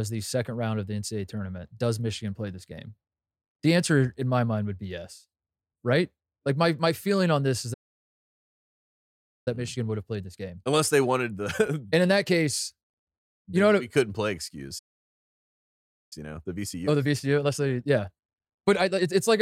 the second round of the NCAA tournament. Does Michigan play this game? The answer in my mind would be yes, right? Like my my feeling on this is that mm. Michigan would have played this game unless they wanted the. and in that case, you know what? We couldn't play excuse. You know the VCU. Oh, the VCU. Unless they, yeah. But I, it's, it's like